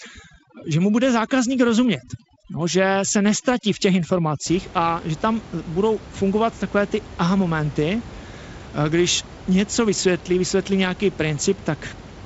že mu bude zákazník rozumět. jo, že se nestratí v těch informacích a že tam budou fungovat takové ty aha momenty, eh, když něco vysvětlí, vysvětlí nějaký princip, tak